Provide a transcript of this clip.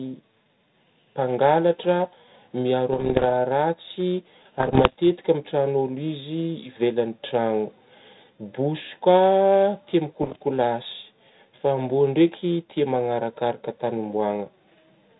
mpangalatra, miaro amin'ny raha ratsy ary matetika amin-tragn'olo izy ivelagny trano, bosy koa tia mikolokolasy fa amboa ndraiky tia manarakaraka tagny ombagna.